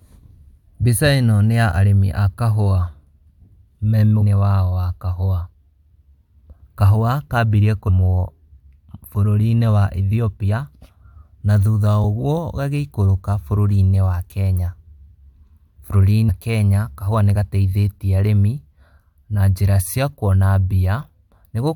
Mbica ĩno nĩya arĩmi a kahũa me mũgũndainĩ wao wa kahũa. Kahũa kambirie kũrĩmwo bũrũrinĩ wa Ethiopia, na thutha wa ũguo gagĩikũrũka bũrũrinĩ wa Kenya. Bũrũrinĩ Kenya kahũa nĩgateithĩtie arĩmi, na njĩra cia kuona mbia,